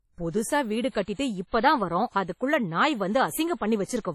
புதுசா வீடு கட்டிட்டு இப்போ தான் வரோம் அதுக்குள்ள நாய் வந்து அசிங்கம் பண்ணிவச்சுருக்கு